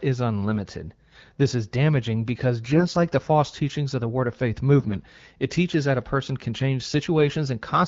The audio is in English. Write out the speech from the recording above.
is unlimited. This is damaging because just like the false teachings of the Word of Faith movement, it teaches that a person can change situations and